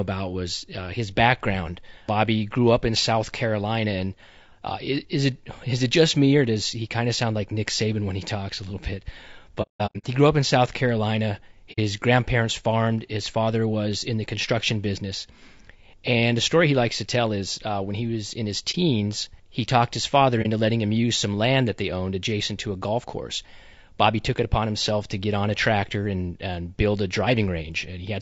about was uh, his background. Bobby grew up in South Carolina, and uh, is, is, it is it just me or does he kind of sound like Nick Saban when he talks a little bit? But um, he grew up in South Carolina his grandparents farmed. His father was in the construction business. And a story he likes to tell is uh, when he was in his teens, he talked his father into letting him use some land that they owned adjacent to a golf course. Bobby took it upon himself to get on a tractor and, and build a driving range. And he had